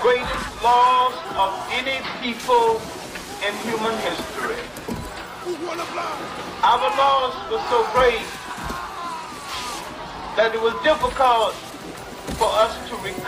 greatest laws of any people in human history. Our laws were so great that it was difficult for us to